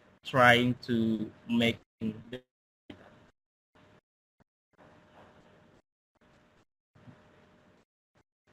trying to make the content.